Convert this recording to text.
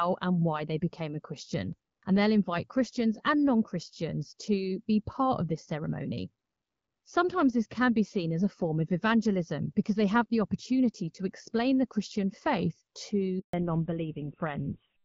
and why they became a Christian, and they'll invite Christians and non Christians to be part of this ceremony. Sometimes this can be seen as a form of evangelism because they have the opportunity to explain the Christian faith to their non believing friends.